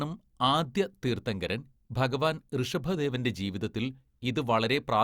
ആദ്യ തീര്‍ഥങ്കരന്‍ ഭഗവാന്‍ ഋഷഭദേവന്റെ ജീവിതത്തില്‍ ഇത് വളരെ